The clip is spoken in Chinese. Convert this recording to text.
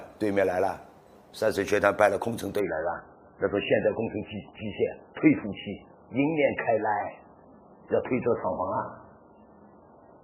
对面来了，山水集团派了工程队来了，那时候现代工程机机械、推土机迎面开来，要推走厂房了，